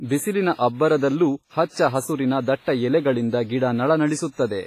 ಬಿಸಿಲಿನ ಅಬ್ಬರದಲ್ಲೂ ಹಚ್ಚಹಸುರಿನ ದಟ್ಟ ಎಲೆಗಳಿಂದ ಗಿಡ ನಳನಳಿಸುತ್ತದೆ.